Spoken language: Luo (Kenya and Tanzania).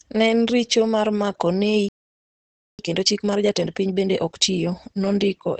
“Ne en richo mar mako Nay kendo chik mar Jatend Piny bende ok tiyo,” nondiko